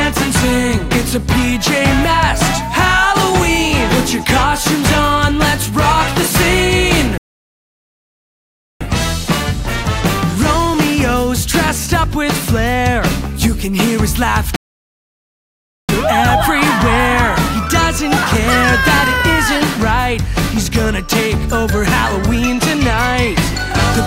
and sing. It's a PJ Masks Halloween. Put your costumes on, let's rock the scene. Romeo's dressed up with flair. You can hear his laughter everywhere. He doesn't care that it isn't right. He's gonna take over Halloween tonight. The